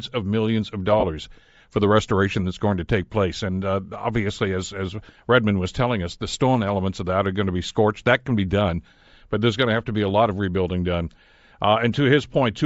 of millions of dollars for the restoration that's going to take place. And uh, obviously, as, as Redmond was telling us, the stone elements of that are going to be scorched. That can be done, but there's going to have to be a lot of rebuilding done. Uh, and to his point, two